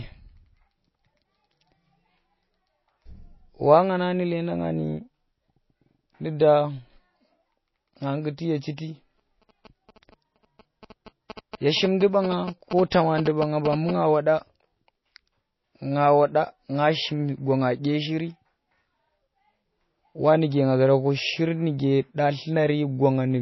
wa nga nani nleeda nga ni nu da nga ngguti ye chiti ye shimndi banga nga tamadan bu nga woda nga shim go nga dye shiri wa nuke nga rabo shir nuke da dye shir nu